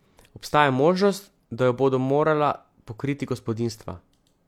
Obstaja možnost, da jo bodo morala pokriti gospodinjstva.